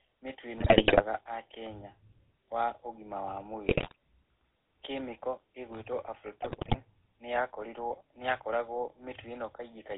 mĩtu ĩno yaigaga akenya wa ũgima wa mwĩrĩ. chemical ĩgwĩtwo aflotoxin nĩyakorirwo nĩyakoragwo mĩtu ĩno ĩrĩa